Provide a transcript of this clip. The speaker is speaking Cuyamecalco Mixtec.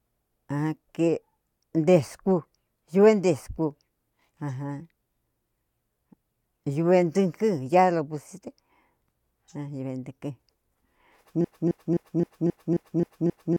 aunque ntesku ajan yuventunkü